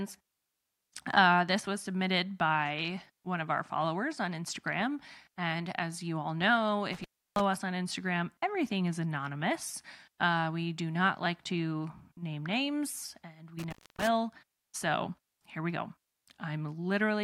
Uh, this was submitted by one of our followers on Instagram. And as you all know, if us on Instagram, everything is anonymous. Uh, we do not like to name names, and we will. So here we go. I'm literally